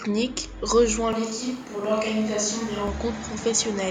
Zelnik rejoint l’équipe pour l’organisation des rencontres professionnelles.